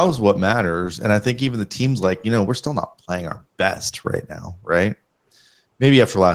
is what matters. And I think even the team's like, you know, we're still not playing our best right now, right? Maybe after last